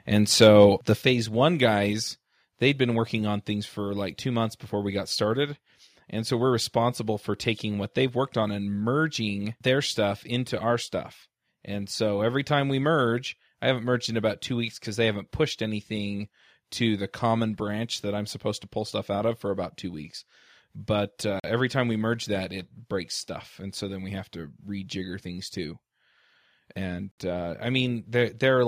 And so the phase one guys, they'd been working on things for like two months before we got started. And so we're responsible for taking what they've worked on and merging their stuff into our stuff. And so every time we merge, I haven't merged in about two weeks because they haven't pushed anything to the common branch that I'm supposed to pull stuff out of for about two weeks. But uh, every time we merge that, it breaks stuff. And so then we have to rejigger things too. And uh, I mean, there there are